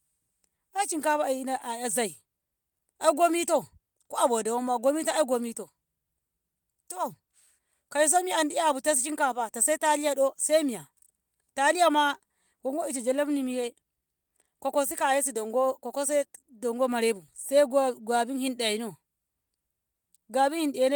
ko shinkafa a a'ina zai ai gomito ko abo dawanma gomito ae gomito to kauso me Andi 'yabu ta Sai shinkafa Sai taliya 'do saai Miya taliya ma dongo ito jolofni ye ko Kasi dongo ko kasi ko kasi dongo marai bu kabna Gabi hin'deno Gabi hin'deno